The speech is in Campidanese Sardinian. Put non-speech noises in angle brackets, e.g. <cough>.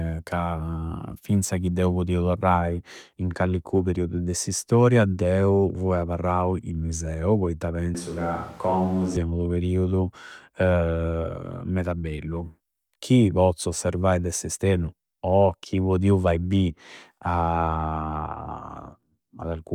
ca finza chi deu podiu torrai in callincu periudu de s'istoria fui aparrau innui seu poitta penzu ca commu sia unu periudu <laughs> meda bellu. Chi pozzu osservai de s'esternu, o chi podiu fai bi a <hesitation> ad